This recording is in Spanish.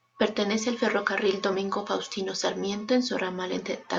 Pertenece al Ferrocarril Domingo Faustino Sarmiento en su ramal entre